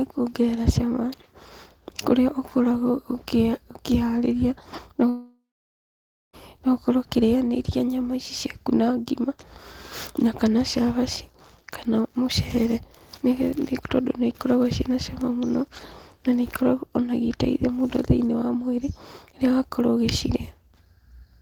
ciakuongerera cama, kũrĩa ũkoragwo ũkĩharĩria na No ũkorwo ũkĩrĩanĩria nyama ici ciaku na ngima, na kana cabaci, kana mũcere, nĩ tondũ nĩ ikoragwo ciĩna cama mũno na nĩ ikoragwo ona igĩteithia mũndũ thĩiniĩ wa mwĩrĩ, rĩrĩa ũrakorwo ũgĩcirĩa.